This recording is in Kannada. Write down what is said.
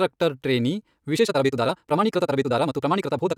ಇನ್ಸ್ಟ್ರಕ್ಟರ್ ಟ್ರೇನೀ, ವಿಶೇಷ ತರಬೇತುದಾರ, ಪ್ರಮಾಣೀಕೃತ ತರಬೇತುದಾರ ಮತ್ತು ಪ್ರಮಾಣೀಕೃತ ಬೋಧಕ